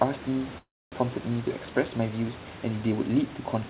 asked me prompted me to express my views and if they would lead to concrete